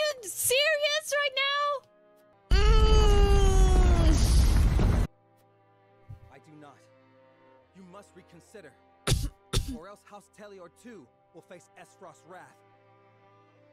you serious right now? I do not. You must reconsider. or else House Telioth 2 will face Aesfrost's wrath.